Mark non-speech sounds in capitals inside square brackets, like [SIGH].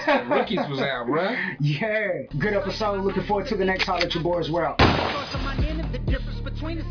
[LAUGHS] Rookies was out, bro. Yeah. Good episode. Looking forward to the next time that your boys were out. The difference between us